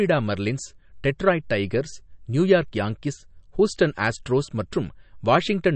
Marlin's, Detroit Tigers, New York Yankees, Houston Astros மற்றும் Washington